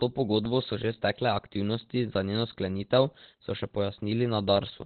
to pogodbo so že stekle aktivnosti za njeno sklenitev, so še pojasnili na Darsu.